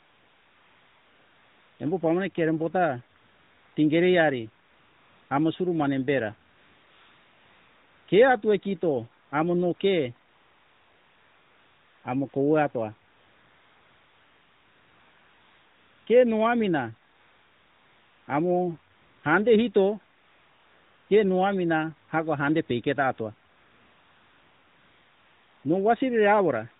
embo pamone kerem bota tingeri ari amo suru mane bera ke ato kito amo no ke amo kau atoa ke noa mina amo hande hito ke noa mina ago hande pege ta atora no wasiri re awora